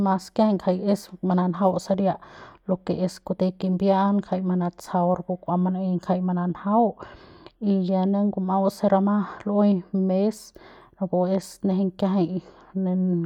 mas kiajay ngajay es mananjau saria lo que es kute kimbia'an ngajay manatsajau rapu kua mana'ey ngajay mananjau y ya ne ngum'au se rama lu'uey mes napu es nejeiñ kiajay